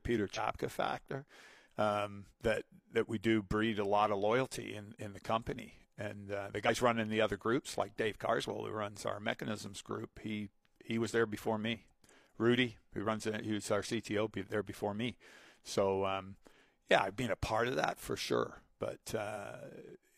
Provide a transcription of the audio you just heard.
Peter Czapka factor um, that that we do breed a lot of loyalty in, in the company. And uh, the guys running the other groups, like Dave Carswell, who runs our mechanisms group, he he was there before me. Rudy, who runs who's our CTO, be there before me. So um, yeah, I've been a part of that for sure. But uh,